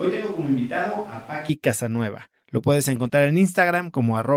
Hoy tengo como invitado a Paqui Casanueva. Lo puedes encontrar en Instagram como